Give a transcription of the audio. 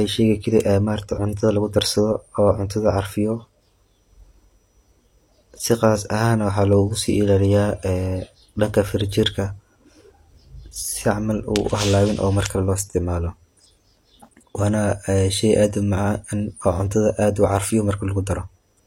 shayga keli ah ee cuntada lagu darsado oo cuntada carfiyo. Si khaas ahaan, waxaa loogu sii ilaaliyaa dhanka firinjeerka si camal uu u halaabin oo marka loo isticmaalo. Waana shay aad u macaan oo cuntada aad u carfiyo marka lagu daro.